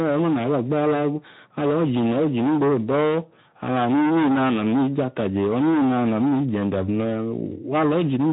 naba gba ya alo iji no iji ni ngboru odo̱ ala hani neyi na ayo nami iji ataje, neyi na ayo̱ nami iji e̱nde̱ abrino̱ yame̱ Alo iji